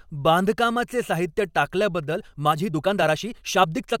बांधकामाचे साहित्य टाकल्याबद्दल माझी दुकानदाराशी शाब्दिक